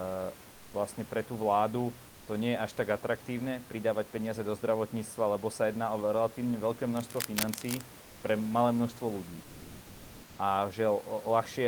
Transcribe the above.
uh, vlastne pre tú vládu to nie je až tak atraktívne pridávať peniaze do zdravotníctva, lebo sa jedná o relatívne veľké množstvo financí pre malé množstvo ľudí. A že ľahšie